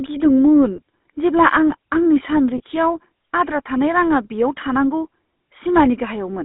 गिदोंमोन जेब्ला आं आंनि सानरिखिआव आद्रा थानाय रांआ बेयाव थानांगौ सिमानि गाहायावमोन।